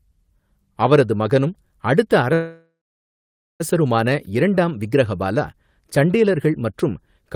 அவரது மகனும், அடுத்த அரசருமான இரண்டாம் விக்கிரஹபாலா, சண்டேலர்கள் மற்றும்